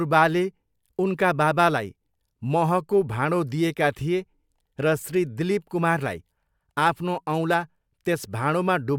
हजुरबाले उनका बाबालाई महको भाँडो दिएका थिए र श्री दिलीप कुमारलाई आफ्नो औँला त्यस भाँडोमा